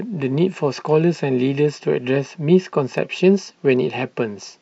the need for scholars and leaders to address misconceptions when IT happens